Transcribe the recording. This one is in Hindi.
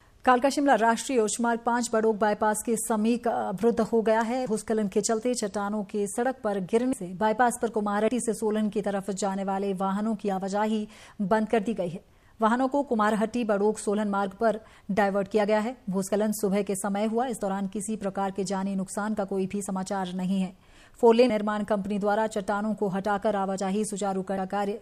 कालका शिमला राष्ट्रीय उच्च मार्ग पांच बड़ोग बाईपास के समीप अवरुद्ध हो गया है भूस्खलन के चलते चट्टानों के सड़क पर गिरने से बाईपास पर कुमारहट्टी से सोलन की तरफ जाने वाले वाहनों की आवाजाही बंद कर दी गई है वाहनों को कुमारहट्टी बड़ोग सोलन मार्ग पर डायवर्ट किया गया है भूस्खलन सुबह के समय हुआ इस दौरान किसी प्रकार के जानी नुकसान का कोई भी समाचार नहीं है फोलेन निर्माण कंपनी द्वारा चट्टानों को हटाकर आवाजाही सुचारू करने का कार्य